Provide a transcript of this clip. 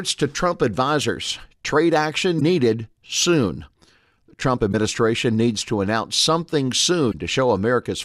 to Trump advisors trade action needed soon. Trump administration needs to announce something soon to show America's